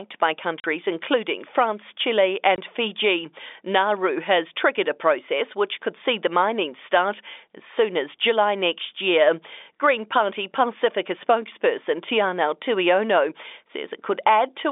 by countries including France, Chile, and Fiji. Nauru has triggered a process which could see the mining start as soon as July next year. Green Party Pacifica spokesperson Teanau Tuiono says it could add to